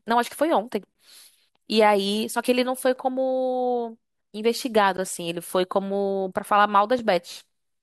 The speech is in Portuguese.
Não, acho que foi ontem. E aí, só que ele não foi como investigado assim, ele foi como pra falar mal das Bets.